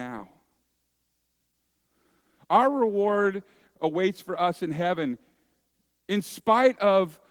now. Our reward awaits for us in heaven, in spite of